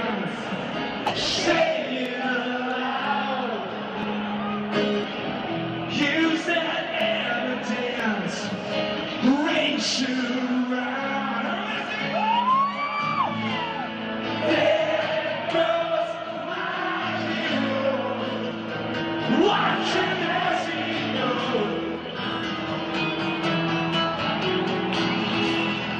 Say it Use that evidence